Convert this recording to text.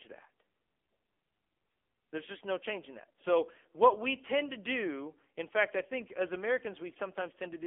that. There's just no changing that. So, what we tend to do, in fact, I think as Americans, we sometimes tend to do